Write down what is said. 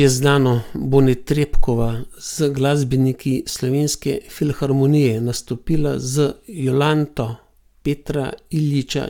že znano, bo Netrebkova z glasbeniki Slovenske filharmonije nastopila z Jolanto Petra Iljiča